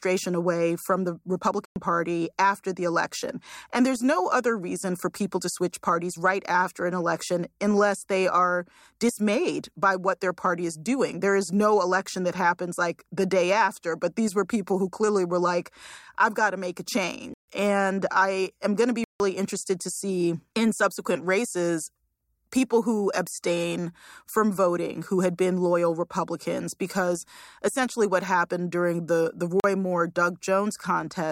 registration away from the Republican Party after the election. And there's no other reason for people to switch parties right after an election unless they are dismayed by what their party is doing. There is no election that happens like the day after, but these were people who clearly were like, I've got to make a change. And I am going to be really interested to see in subsequent races people who abstain from voting who had been loyal Republicans because essentially what happened during the the Roy Moore Doug Jones contest